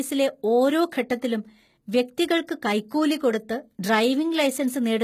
ഓഫീസിലെ ഓരോ ഘട്ടത്തിലും വ്യക്തികൾക്ക് കൈക്കൂലി കൊടുത്ത് ഡ്രൈവിംഗ് ലൈസൻസ്